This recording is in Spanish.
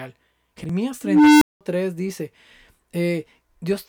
Jeremías 31.3 dice, eh, Dios